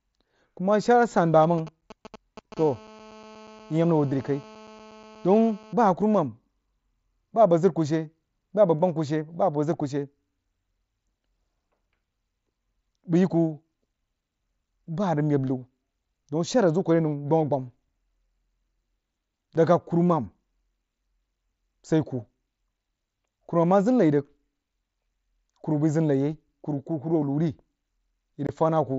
kuh mah shad asan bamang toh yí yam rig hoo dri kai dong bah a kurumam baah a bəg zəd kuh she bah a bəg gbang kuh she bah a bəg zəd kuh she bəg yi kuh bah a rig meb liu dong shar a ziu kuh are nou gbam- agbam daga kurumam sai kuh kurumam mah zən kai kuru bəi zən kí yai kuh houhou liu ri yi rig fag nah kuh